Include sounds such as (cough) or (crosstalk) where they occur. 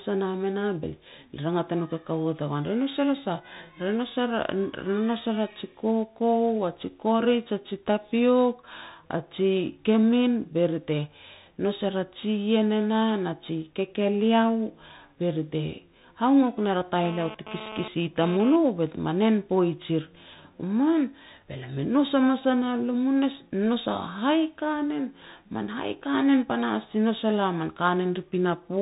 a nam e nah be rangat e nouk e kaua tagoan, "Re nous er a sah", (hesitation) "Re nous er a ji koukou, a ji korij, a ji tapiok, a ji kemin be ri te nous er a jiien e nah, ji kekeleo, be ri te hangok ner a taheleo ti kiskis i tamulo bet me nen poij er, "U man." Be lam e nous haams a nam, lam mu (hesitation) nous a hai kanen, man hai kanen panahas ti nous e lam, man kanen ri pinapo